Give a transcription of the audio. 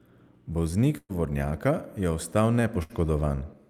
Voznik tovornjaka je ostal nepoškodovan.